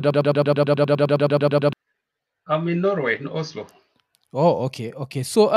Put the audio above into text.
i'm in norway in oslo Oh, okay, okay. So,